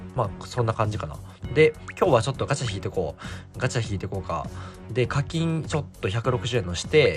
まあそんな感じかなで今日はちょっとガチャ引いてこうガチャ引いてこうかで課金ちょっと160円のして